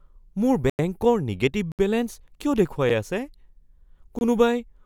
মোৰ বেংকৰ negative balance কিয় দেখুৱাই আছে? কোনোবাই